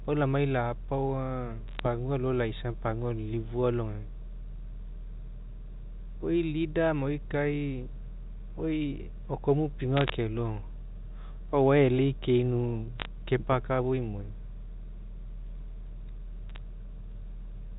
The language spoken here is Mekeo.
Pau lamai la'apao aga pagua alo laisa aga pagua alo elifu alogaina. Oi leader ma oi kai okenui piaga akelogi pau o'oae e'elei keinu kepakafao'o imoi